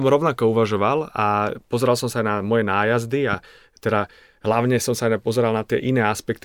rovnako uvažoval a pozeral som sa na moje nájazdy a teda hlavne som sa aj pozeral na tie iné aspekty